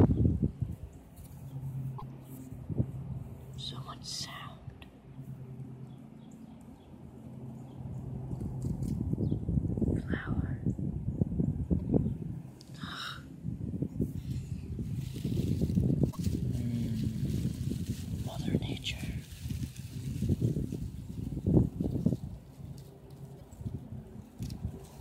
so much sound. Flower. Oh. Mother Nature.